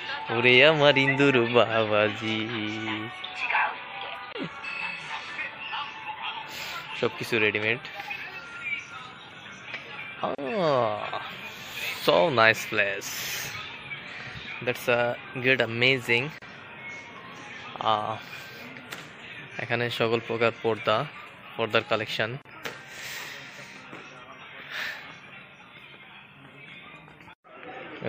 ওরে আমার ইন্দুর বাবাজি সব কিছু readymade so nice place that's a great amazing এখানে সকল প্রকার পর্দা পর্দার কালেকশন